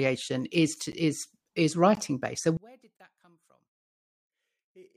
creation is to, is is writing based so where did that come from it